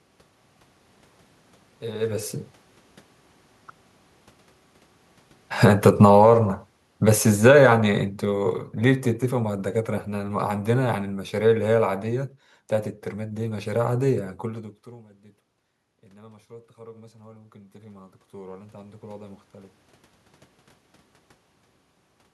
إيه، بس انت تنورنا بس ازاي يعني انتوا ليه بتتفقوا مع الدكاترة احنا الم- عندنا يعني المشاريع اللي هي العادية بتاعت الترمات دي مشاريع عادية يعني كل دكتور ومادته انما مشروع التخرج مثلا هو اللي ممكن يتفق مع دكتور ولا انت عندكم الوضع مختلف